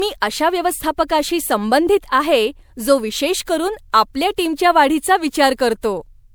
मी अशा व्यवस्थापकाशी संबंधित आहे जो विशेष करून आपल्या टीमच्या वाढीचा विचार करतो.